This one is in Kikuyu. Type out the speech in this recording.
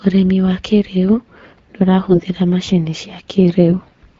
ũrĩmi wa kĩrĩu nĩũrahũthĩra macini cia kĩrĩu